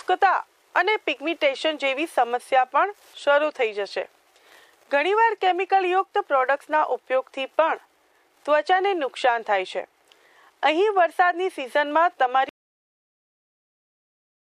શુષ્કતા અને પિગમિટેશન જેવી સમસ્યા પણ શરૂ થઈ જશે ઘણીવાર કેમિકલયુક્ત પ્રોડક્ટ્સના ઉપયોગથી પણ ત્વચાને નુકસાન થાય છે અહીં વરસાદની સિઝનમાં તમારી